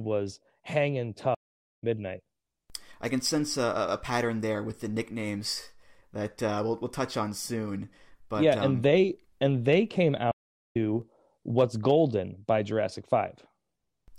was hanging tough Midnight. I can sense a, a pattern there with the nicknames that uh, we'll, we'll touch on soon. But yeah, um, and they and they came out to "What's Golden" by Jurassic Five.